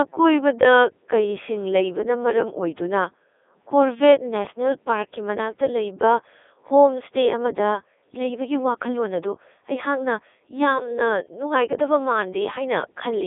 ꯑꯀꯣꯏꯕꯗ ꯀꯩꯁꯤꯡ ꯂꯩꯕꯅ ꯃꯔꯝ ꯑꯣꯏꯗꯨꯅ ꯀꯣꯔꯕꯦꯠ ꯅꯦꯁꯅꯦꯜ ꯄꯥꯔꯛꯀꯤ ꯃꯅꯥꯛꯇ ꯂꯩꯕ ꯍꯣꯝꯁ꯭ꯇꯦ ꯑꯃꯗ ꯂꯩꯕꯒꯤ ꯋꯥꯈꯜꯂꯣꯟ ꯑꯗꯨ ꯑꯩꯍꯥꯛꯅ ꯌꯥꯝꯅ ꯅꯨꯡꯉꯥꯏꯒꯗꯕ ꯃꯥꯟꯗꯦ ꯍꯥꯏꯅ ꯈꯜꯂꯤ